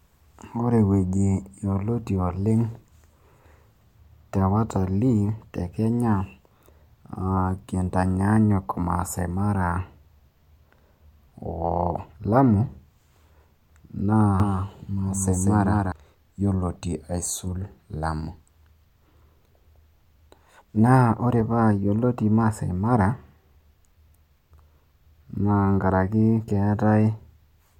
amu ore ewueji yioloti oleng',te watalii te kenya, kintanyaanyuk maasai mara o lamu. naa maasai mara yiolotu alang lamu. naa ore pee eyioloti maasai mara oleng' naa keetae